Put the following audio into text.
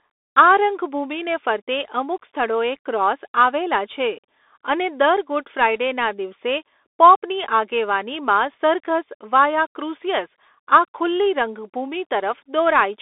આ રંગભૂમીને ફરતે અમુક સ્થળોએ ક્રોસ અવેલા છે અને દર ગુડ ફ્રાયડેના દિવસે પોપની આગેવાનીમાં સરઘસ વાયા ક્રુસિયસ આ ખુલ્લી રંગભૂમી તરફ દોરાય